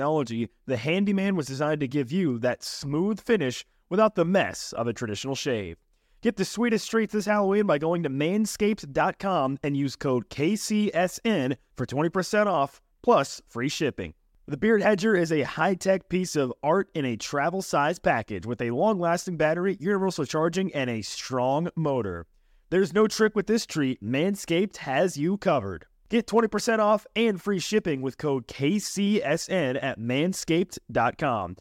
technology, the Handyman was designed to give you that smooth finish without the mess of a traditional shave. Get the sweetest treats this Halloween by going to manscaped.com and use code KCSN for 20% off plus free shipping. The Beard Hedger is a high tech piece of art in a travel size package with a long lasting battery, universal charging, and a strong motor. There's no trick with this treat, Manscaped has you covered. Get 20% off and free shipping with code KCSN at manscaped.com.